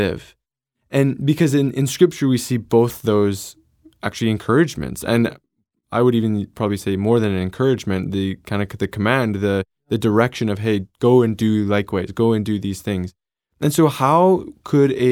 live and because in, in scripture, we see both those actually encouragements. And I would even probably say more than an encouragement, the kind of the command, the, the direction of, hey, go and do likewise, go and do these things. And so, how could a